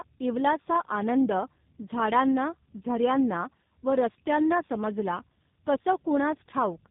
इवलासा आनंद झाडांना, झ यांना व रस्त्यांना समजला, कसं कुणास ठाऊक,